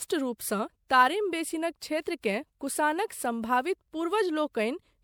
रूपसँ तारिम बेसिनक क्षेत्रकेँ कुषाणक सम्भावित पूर्वजलोकनि